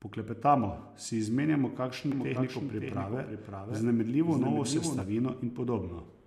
Poklepetamo, si izmenjamo kakšno tehniko priprave, vznemirljivo novo sestavino in podobno.